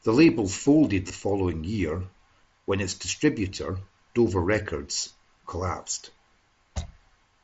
The label folded the following year, when its distributor, Dover Records, collapsed.